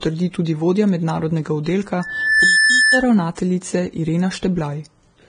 potrdi tudi vodja mednarodnega oddelka, pomočnica ravnateljice Irena Šteblaj.